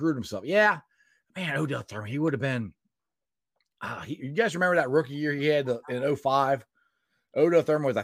himself. Yeah, man, Odell Thurman, he would have been. Uh, he, you guys remember that rookie year he had the, in 05? Odell Thurman was, I